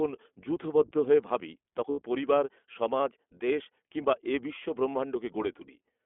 যূথবদ্ধ হয়ে ভাবি তখন পরিবার, সমাজ, দেশ কিংবা এ বিশ্ব ব্রহ্মাণ্ডকে গড়ে তুলি